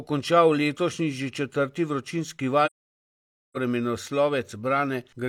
končal letošnji že četrti vročinski val, vremenoslovec Brane